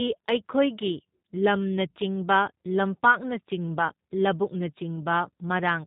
ꯑꯩꯈꯣꯏꯒꯤ ꯂꯝꯅꯆꯤꯡꯕ ꯂꯝꯄꯥꯛꯅꯆꯤꯡꯕ ꯂꯕꯨꯛꯅꯆꯤꯡ ꯃꯔꯥꯡ